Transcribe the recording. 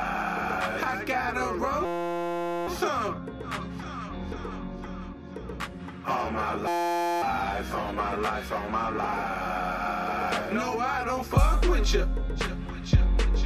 I gotta roll all my life, all my life, all my life. No, I don't fuck with you.